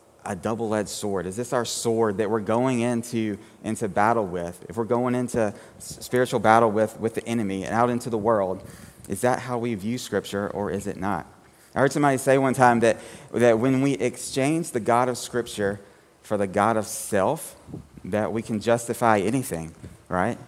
a double edged sword? Is this our sword that we're going into, into battle with? If we're going into spiritual battle with, with the enemy and out into the world, is that how we view Scripture or is it not? I heard somebody say one time that, that when we exchange the God of Scripture for the God of self, that we can justify anything, right?